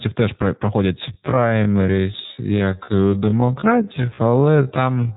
теж проходять праймеріс, як і у демократів, але там там